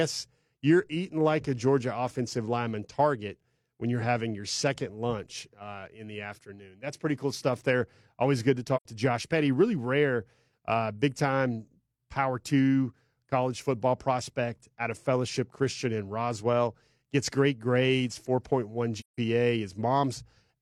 guess you're eating like a Georgia offensive lineman target when you're having your second lunch uh, in the afternoon. That's pretty cool stuff there. Always good to talk to Josh Petty. Really rare, uh, big time power two college football prospect out of Fellowship Christian in Roswell gets great grades, 4.1 GPA. His mom's